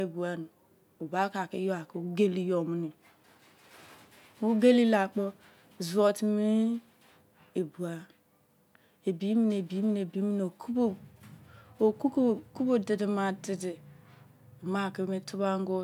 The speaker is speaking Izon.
ebuwa ni oba kan ke yoi kan ke ughelliagha amu. bo ughelli la kpo zuwu timii, ebuwa ebimine ebimine ebimine, okubo okubo dede ma andede make be me tubor angor